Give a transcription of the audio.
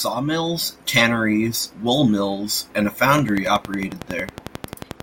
sawmills, tanneries, wool mills, and a foundry operated there.